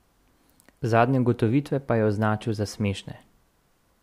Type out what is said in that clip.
Zadnje ugotovitve pa je označil za smešne.